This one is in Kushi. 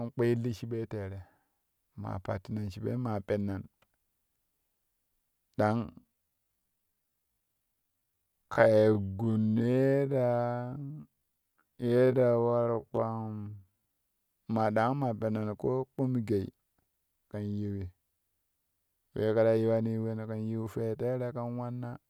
in kpiilu shiɓoi tere maa pattina shiɓo maa pennan ɗang ka ye gume taa ye ta waru kpangum ma ɗang ma penna ta koo kpumu gei kɛn yiwi wee kɛ ta yiwani wen kɛn yiu fwe tere kɛn wanna